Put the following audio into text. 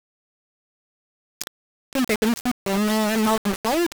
Tenkte jeg kunne snakke om navnevalg.